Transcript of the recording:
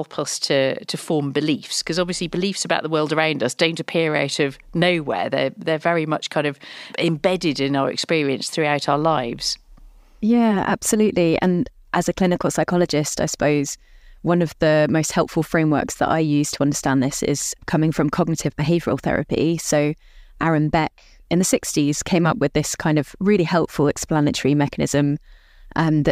us to to form beliefs because obviously beliefs about the world around us don't appear out of nowhere. They're they're very much kind of embedded in our experience throughout our lives. Yeah, absolutely. And as a clinical psychologist, I suppose one of the most helpful frameworks that I use to understand this is coming from cognitive behavioral therapy. So Aaron Beck in the 60s came up with this kind of really helpful explanatory mechanism um, that